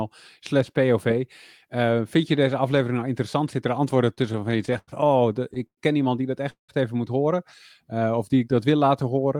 slash POV. Eh, vind je deze aflevering nou interessant? Zitten er antwoorden tussen van je zegt, oh, ik ken iemand die dat echt even moet horen. of die ik dat wil laten horen.